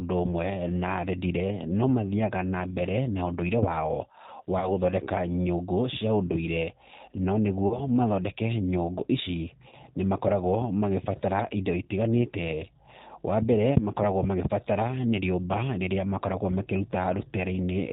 hamwe na rendille, no mathiaga na mbere na ũndũire wao, wa gũthondeka nyũngũ cia ũndũire, no nĩguo mathondeke nyũngũ ici, nĩ makoragwo magĩbatara indo itiganĩte, wa mbere, makoragwo magĩbatara nĩ rĩũmba rĩrĩa makoragwo makĩruta rũtere-inĩ